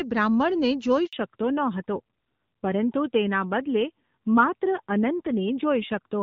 બ્રાહ્મણને જોઈ શકતો ન હતો પરંતુ તેના બદલે માત્ર અનંતને જોઈ શકતો